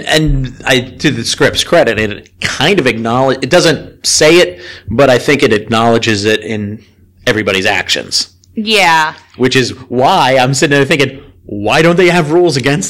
and I to the script's credit, it kind of acknowledge it doesn't say it, but I think it acknowledges it in everybody's actions. Yeah, which is why I'm sitting there thinking, why don't they have rules against